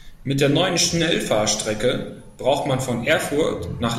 Mit der neuen Schnellfahrstrecke braucht man von Erfurt nach